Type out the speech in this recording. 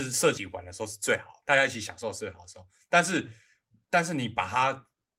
设计起玩的时候是最好，大家一起享受是最好的时候。但是，但是你把它，